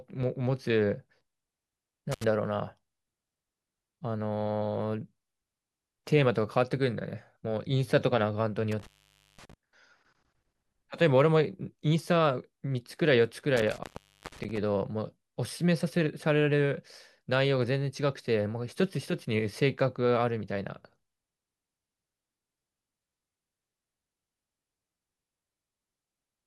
も、持つ、なだろうな、あのーテーマとか変わってくるんだね。もうインスタとかのアカウントに例えば俺もインスタ3つくらい4つくらど、もうおすすめさせる、される内容が全然違くて、もう一つ一つに性格があるみたいな。